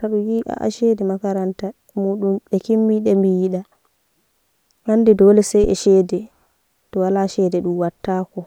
ɗum wiɗa a'ah shede makaranta muɗun ɓe kin bi de biyi ɗa andi dole sai e shede to wala shede ɗum wattako.